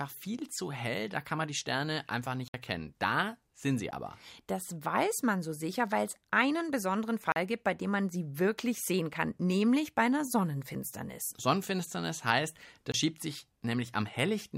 viel zu hell, da kann man die Sterne einfach nicht erkennen. Da sind sie aber. Das weiß man so sicher, weil es einen besonderen Fall gibt, bei dem man sie wirklich sehen kann, nämlich bei einer Sonnenfinsternis. Sonnenfinsternis heißt, da schiebt sich nämlich am helllichten